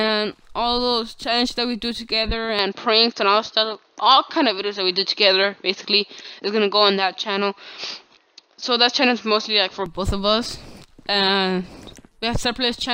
and all those challenges that we do together and pranks and all stuff all kind of videos that we do together basically is gonna go on that channel so that channel is mostly like for both of us and we have separate channel